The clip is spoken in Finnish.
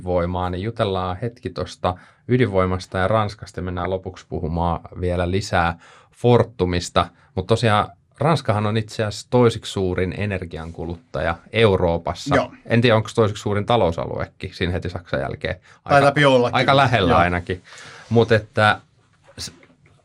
ydinvoimaa, niin jutellaan hetki tuosta ydinvoimasta ja Ranskasta ja mennään lopuksi puhumaan vielä lisää. Fortumista, mutta tosiaan Ranskahan on itse asiassa toisiksi suurin energiankuluttaja Euroopassa. Joo. En tiedä, onko toisiksi suurin talousaluekin siinä heti Saksan jälkeen. Aika, olla, aika lähellä Joo. ainakin. Mutta että